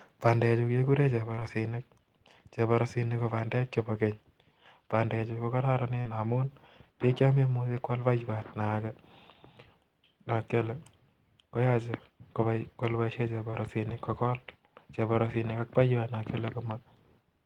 bandekchu kegure cheborosinik. Cheborsinik ko bandek chebo geny. Bandekchu kokararen amu bik chememuchi kwal baiwat ne kiale komuchi kobaisie cheborosinik gogol. Cheborosinik ak baiwat na kiale gomasiregei